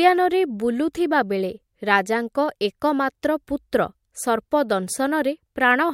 ଉଦ୍ୟାନରେ ବୁଲୁଥିବା ବେଳେ ରାଜାଙ୍କ ଏକମାତ୍ର ପୁତ୍ର ସର୍ପଦଂଶନରେ ପ୍ରାଣ